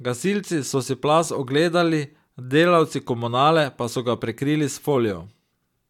Gasilci so si plaz ogledali, delavci komunale pa so ga prekrili s folijo.